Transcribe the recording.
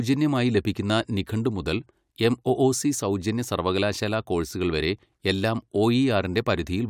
സൗജന്യമായി ലഭിക്കുന്ന നിഘണ്ടു മുതൽ എംഒഒസി സൗജന്യ സർവ്വകലാശാല കോഴ്സുകൾ വരെ എല്ലാം ഒഇആർ ന്റെ പരിധിയിൽ